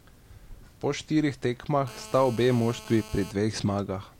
Po štirih tekmah sta obe moštvi pri dveh zmagah.